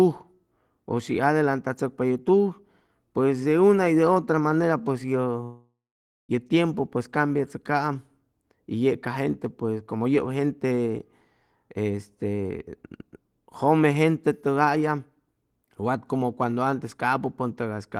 ushi adelantachʉcpa ye tuj pues de una y de otra manera pues yʉ ye tiempu pues cambiachʉcaam y yeg ca gente pues como yʉp gente este jome gente tʉgay'am wat como cuando antes cap apupʉntʉgas cap